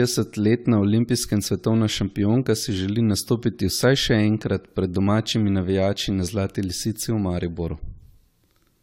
Triintridesetletna olimpijska in svetovna šampionka si želi nastopiti vsaj še enkrat, pred domačimi navijači na Zlati lisici v Mariboru.